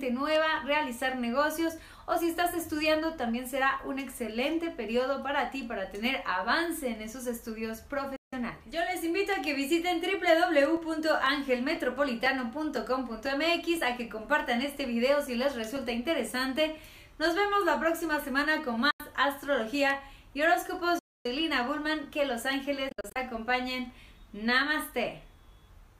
nueva, realizar negocios o si estás estudiando también será un excelente periodo para ti para tener avance en esos estudios profesionales. Yo les invito a que visiten www.angelmetropolitano.com.mx, a que compartan este video si les resulta interesante. Nos vemos la próxima semana con más astrología y horóscopos. soy Lina Bullman, que los ángeles los acompañen. Namaste.